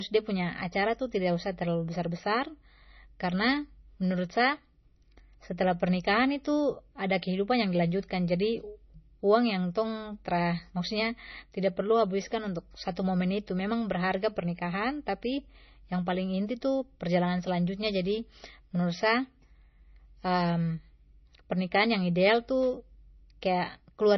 de punya acara tu tida usah terlalu besar besar karna menurut sa setelah pernikahan itu ada kehidupan yang dilanjutkan jadi uang yang tong tra maksudnya tidak perlu habiskan untuk satu momen itu memang berharga pernikahan tapi yang paling inti tu perjalanan selanjutnya jadi menurut sa pernikahan yang ideal tu kaya keluarga